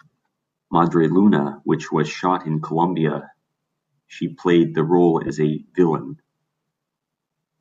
"Madre Luna" which was shot in Colombia, she played the role as a villain.